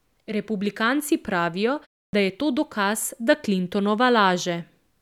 Republikanci pravijo, da je to dokaz, da Clintonova laže.